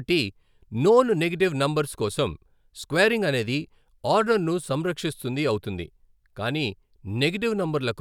known negative numbers కోసం squaring అనేది order ను సంరక్షిస్తుంది అవుతుంది కాని నెగటివ్ నంబర్ లకు